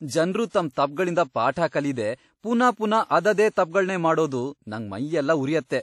ಜನ್ರು ತಮ್ ತಪ್ಪ್ಗಳಿಂದ ಪಾಠ ಕಲೀದೇ ಪುನಾ ಪುನಾ ಅದದೇ ತಪ್ಗಳ್ನೇ ಮಾಡೋದು ನಂಗ್ ಮೈಯೆಲ್ಲ ಉರ್ಯತ್ತೆ.